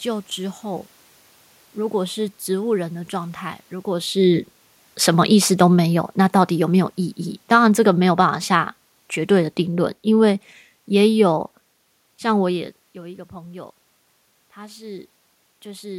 救之后，如果是植物人的状态，如果是什么意思都没有，那到底有没有意义？当然，这个没有办法下绝对的定论，因为也有像我也有一个朋友，他是就是